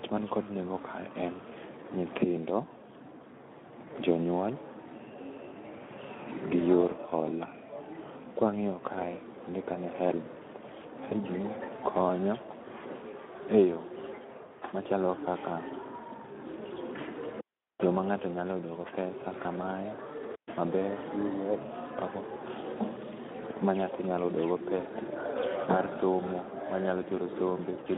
man kod nengo kae en nyithindo, jonyuol gi yor hola. Kwa ng'iyo kae ondik ka ni helb. Helbni konyo eyoo machalo kaka, yoo ma ng'ato nyalo yudo go pesa kamae maber ma nyathi nyalo yudo go pesa mar somo, manyalo choro sombe pile